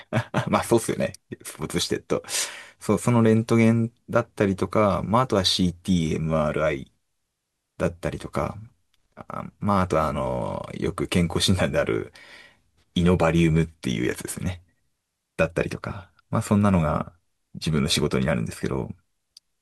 まあそうっすよね。スポーツしてると。そう、そのレントゲンだったりとか、まああとは CT、MRI だったりとか、あ、まああとはあの、よく健康診断であるイノバリウムっていうやつですね。だったりとか。まあそんなのが自分の仕事になるんですけど、